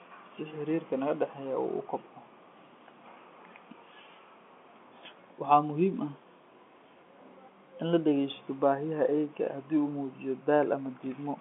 si xiriirka naga dhexeeya uu u kobco. Waxaa muhiim ah in la dhageysto baahiyaha eeyga, haddii uu muujiyo daal ama diidmo,